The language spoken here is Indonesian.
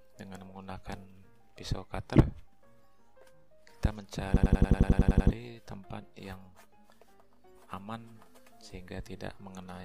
dengan menggunakan pisau cutter kita mencari tempat yang aman sehingga tidak mengenai